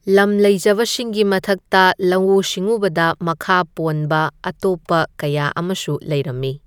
ꯂꯝ ꯂꯩꯖꯕꯁꯤꯡꯒꯤ ꯃꯊꯛꯇ ꯂꯧꯎ ꯁꯤꯡꯎꯕꯗ ꯃꯈꯥ ꯄꯣꯟꯕ ꯑꯇꯣꯞꯄ ꯀꯌꯥ ꯑꯃꯁꯨ ꯂꯩꯔꯝꯃꯤ꯫